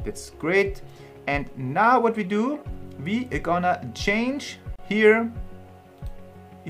That's great. And now what we do, we are gonna change here.